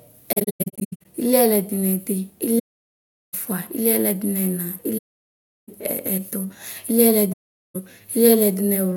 ilɛɛlɛdi, ilɛlɛdinɛdi, ilɛlɛdinɛfua, ilɛlɛdinɛna, ilɛlɛdinɛɛtu, ilɛlɛdinɛwlu, ilɛlɛdinɛwludi,